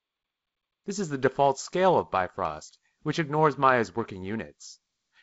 This is the default scale of Bifrost, which ignores Maya's working units.